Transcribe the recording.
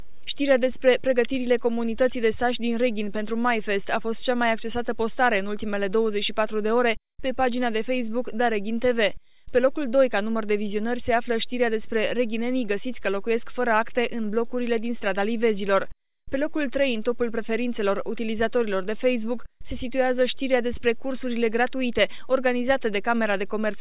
Știrea despre pregătirile comunității de sași din Reghin pentru Maifest a fost cea mai accesată postare în ultimele 24 de ore, pe pagina de Facebook Daregin TV. Pe locul 2 ca număr de vizionări se află știrea despre reghinenii găsiți că locuiesc fără acte în blocurile din strada Livezilor. Pe locul 3 în topul preferințelor utilizatorilor de Facebook se situează știrea despre cursurile gratuite organizate de Camera de Comerț